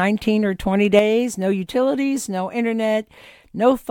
19 or 20 days. No utilities, no internet, no